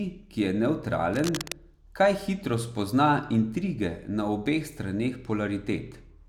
ki je nevtralen, kaj hitro spozna intrige na obeh straneh polaritet.